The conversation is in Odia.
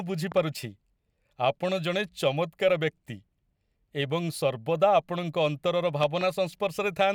ବୁଝି ପାରୁଛି, ଆପଣ ଜଣେ ଚମତ୍କାର ବ୍ୟକ୍ତି ଏବଂ ସର୍ବଦା ଆପଣଙ୍କ ଅନ୍ତରର ଭାବନା ସଂସ୍ପର୍ଶରେ